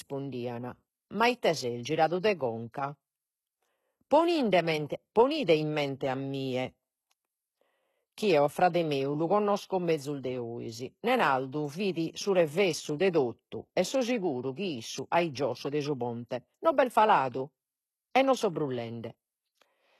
rispondian. Ma ite ses, giradu de conca. ponide in mente a mie chi 'eo a frade meu lu connosco mezus de 'ois. Nenaldu fit su revessu de totu e so seguru chi issu a in giosso de su ponte non b'est faladu, e no so brullende.